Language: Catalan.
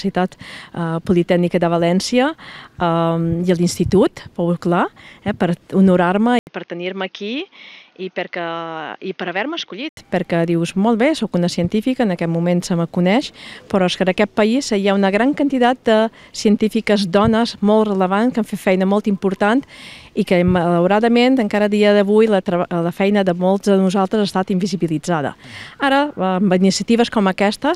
Universitat eh, Politècnica de València um, i a l'Institut, pou Clar, eh, per honorar-me i per tenir-me aquí i, perquè, i per haver-me escollit, perquè dius, molt bé, sóc una científica, en aquest moment se me coneix, però és que en aquest país hi ha una gran quantitat de científiques dones molt rellevants, que han fet feina molt important i que malauradament encara dia d'avui la, la feina de molts de nosaltres ha estat invisibilitzada. Ara, amb iniciatives com aquestes,